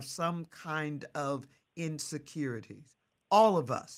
some kind of insecurities. All of us,